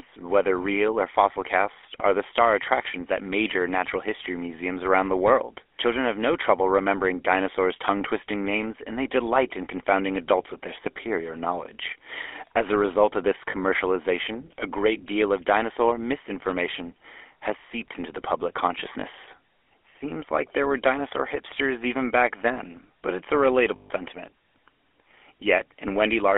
whether real or fossil casts, are the star attractions at major natural history museums around the world. Children have no trouble remembering dinosaurs' tongue twisting names, and they delight in confounding adults with their superior knowledge. As a result of this commercialization, a great deal of dinosaur misinformation has seeped into the public consciousness. Seems like there were dinosaur hipsters even back then, but it's a relatable sentiment. Yet, in Wendy